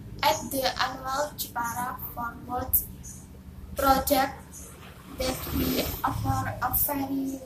project that we offer a very